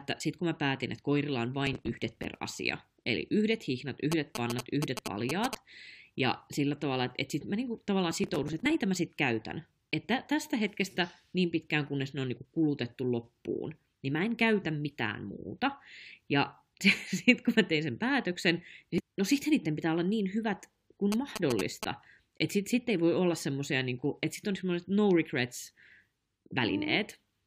että sitten kun mä päätin, että koirilla on vain yhdet per asia, eli yhdet hihnat, yhdet pannat, yhdet valjaat, ja sillä tavalla, että, että sitten mä niinku tavallaan sitoudun, että näitä mä sitten käytän että tästä hetkestä niin pitkään, kunnes ne on niin kulutettu loppuun, niin mä en käytä mitään muuta. Ja sitten kun mä tein sen päätöksen, niin no sitten niiden pitää olla niin hyvät kuin mahdollista. Että sitten sit ei voi olla semmoisia, niin että sitten on semmoiset no regrets välineet,